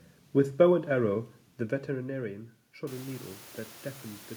With bow and arrow the veterinarian shot a needle that deafened the